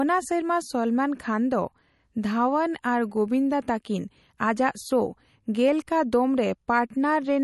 ᱚᱱᱟ ᱥᱮᱨᱢᱟ ᱥᱚᱞᱢᱚᱱ ᱠᱷᱟᱱ ᱫᱚ ᱫᱷᱟᱣᱟᱱ ᱟᱨ ᱜᱳᱵᱤᱱᱫᱟ ᱛᱟᱹᱠᱤᱱ ᱟᱡᱟᱜ ᱥᱳ ᱜᱮᱞ ᱠᱟ ᱫᱚᱢᱼᱨᱮ 'ᱯᱟᱨᱴᱱᱟᱨ'ᱼᱨᱮᱱᱟᱜ